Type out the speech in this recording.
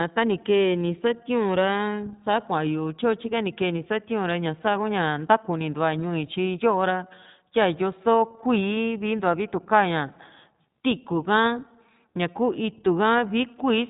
tani kee ni satiu´n ra sa kuayu tyo tyika ni kee ni satiu´n ra ñasa kuña ntakunintuva ñuu yu tyi yo´ra yaa yoso kuíí vii vintua vituka ña tiikú kaa ñaku itu ka vii kuíí